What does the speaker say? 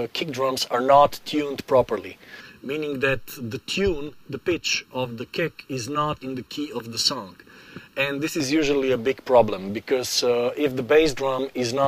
kick drums are not tuned properly, meaning that the tune, the pitch of the kick is not in the key of the song. And this is usually a big problem because uh, if the bass drum is